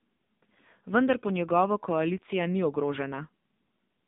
Vendar po njegovo koalicija ni ogrožena.